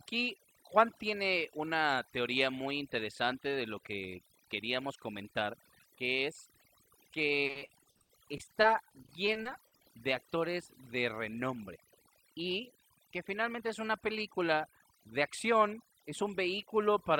Aquí Juan tiene una teoría muy interesante de lo que queríamos comentar, que es que está llena de actores de renombre. Y que finalmente es una película de acción, es un vehículo para